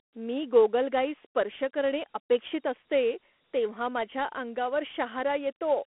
मी गोगलगायीस स्पर्श करणे अपेक्षित असते तेव्हा माझ्या अंगावर शहारा येतो.